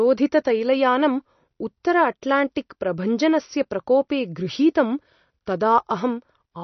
अशोधिततैलयानम् उत्तरअट्लाण्टिक्प्रभञ्जनस्य प्रकोपे गृहीतं तदा अहं